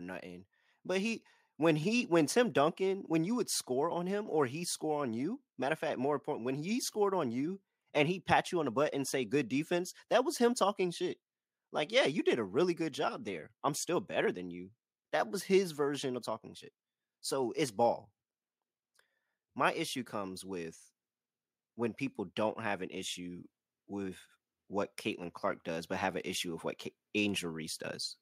nothing. But he when he when Tim Duncan, when you would score on him or he score on you, matter of fact, more important, when he scored on you and he pat you on the butt and say good defense, that was him talking shit. Like, yeah, you did a really good job there. I'm still better than you. That was his version of talking shit. So it's ball my issue comes with when people don't have an issue with what Caitlin Clark does, but have an issue with what Angel Reese does.